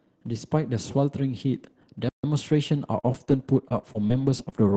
despite the sweltering heat demonstration are often put up for members of the